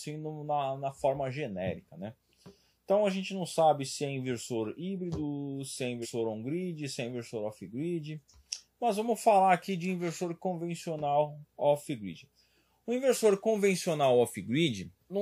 assim no, na, na forma genérica, né? Então a gente não sabe se é inversor híbrido, se é inversor on-grid, se é inversor off-grid. Mas vamos falar aqui de inversor convencional off-grid. O inversor convencional off-grid não